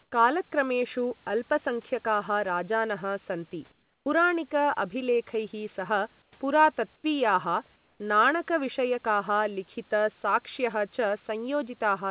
कालक्रमेषु अल्पसंख्यकाः राजानः सन्ति, पुराणिक अभिलेखैः सह पुरातत्त्वीयाः, नाणकविषयकाः, लिखित साक्ष्यः च संयोजिताः